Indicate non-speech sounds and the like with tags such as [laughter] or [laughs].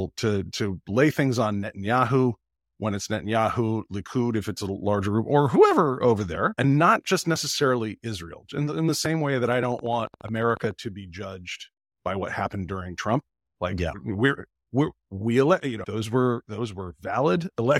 to to lay things on Netanyahu when it's Netanyahu, Likud, if it's a larger group, or whoever over there, and not just necessarily Israel. In the, in the same way that I don't want America to be judged by what happened during Trump. Like, yeah. we're, we we you know, those were those were valid [laughs]